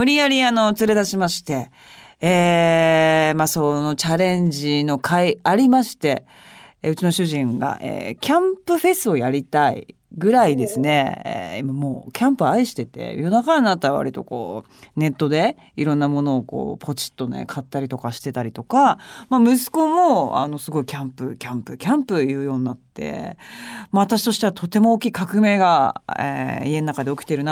無理やりあの連れ出しましてえー、まあそのチャレンジの会ありまして。うちの主人が、えー、キャンプフェスをやりたいぐらいですね、えー、今もうキャンプ愛してて夜中になったら割とこうネットでいろんなものをこうポチッとね買ったりとかしてたりとか、まあ、息子もあのすごいキャンプキャンプキャンプ言うようになって、まあ、私としてはとても大きい革命が、えー、家の中で起きてるな